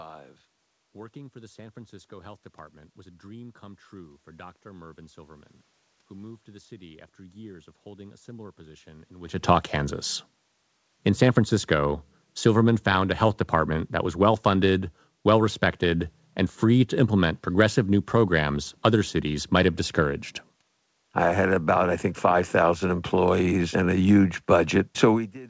Working for the San Francisco Health Department was a dream come true for Dr. Mervyn Silverman, who moved to the city after years of holding a similar position in Wichita, Kansas. In San Francisco, Silverman found a health department that was well funded, well respected, and free to implement progressive new programs other cities might have discouraged. I had about, I think, 5,000 employees and a huge budget. So we did